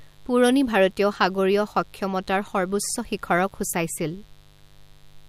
পুৰণি ভাৰতীয় সাগৰীয় সক্ষমতাৰ সৰ্বোচ্চ শিখৰক সূচাইছিল।